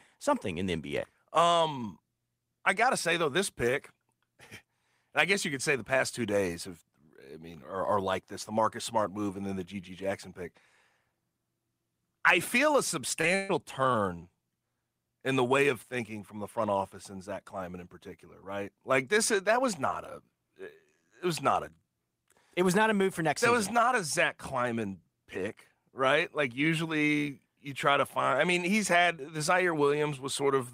something in the NBA. Um I got to say, though, this pick, and I guess you could say the past two days have, I mean, are, are like this the Marcus Smart move and then the G.G. Jackson pick. I feel a substantial turn in the way of thinking from the front office and Zach Kleiman in particular, right? Like this, that was not a, it was not a, it was not a move for next. That season. was not a Zach Kleiman pick, right? Like usually you try to find. I mean, he's had the Ziaire Williams was sort of